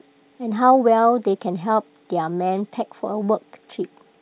and how well they can help their men pack for A work trip